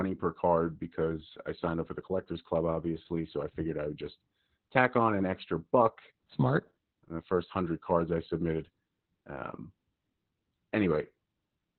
per card because I signed up for the collectors club, obviously. So I figured I would just tack on an extra buck. Smart in the first 100 cards I submitted. Um, anyway,